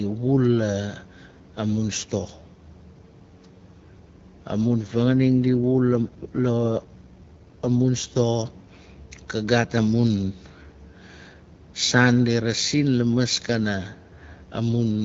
wul la amun sto. A mun fanganingdi wul la sto, kagaat amun saan di rasin lamaskana amun